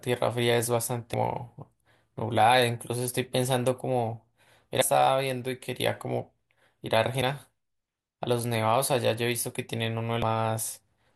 tierra fría es bastante como nublada, incluso estoy pensando como, mira estaba viendo y quería como ir a Argentina, a los nevados allá, yo he visto que tienen uno de más,